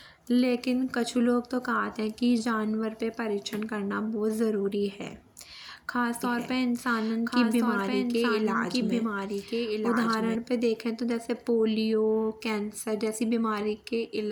लेकिन कच्छु लोग तो कहत हैं कि जानवरन पे परिक्षण करना बहुत जरुरी है। खास तौर पे इंसानन की बीमारी के इलाज में। उदाहरण पे देखे तो जैसे पोलियो, कैंसर जैसी बीमारी के